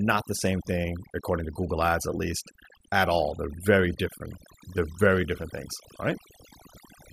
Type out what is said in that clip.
not the same thing, according to Google Ads, at least at all. They're very different. They're very different things. All right.